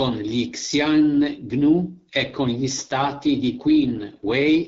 con gli Xiongnu e con gli Stati di Qin, Wei